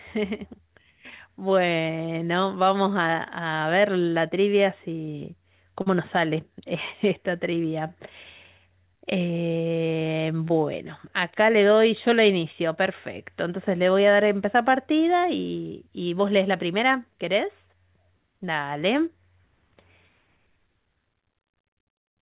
Bueno, vamos a, a ver la trivia si cómo nos sale esta trivia. Eh, bueno, acá le doy, yo la inicio, perfecto. Entonces le voy a dar a empezar partida y, y vos lees la primera, ¿querés? Dale.